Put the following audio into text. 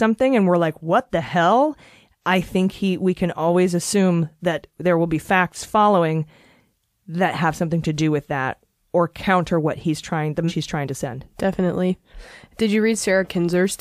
something and we're like, what the hell? I think he we can always assume that there will be facts following that have something to do with that or counter what he's trying the he's trying to send. Definitely. Did you read Sarah Kendzior's